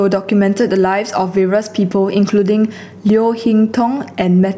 documented the lives of various people including Leo Hee Tong and